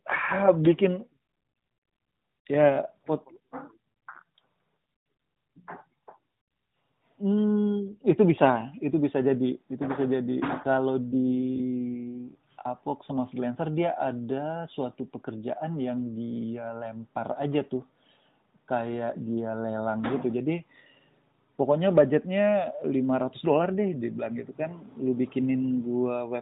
Ah, bikin ya pot. Hmm, itu bisa, itu bisa jadi, itu bisa jadi. Kalau di Upwork sama freelancer dia ada suatu pekerjaan yang dia lempar aja tuh, kayak dia lelang gitu. Jadi Pokoknya budgetnya 500 dolar deh, dia bilang gitu kan. Lu bikinin gua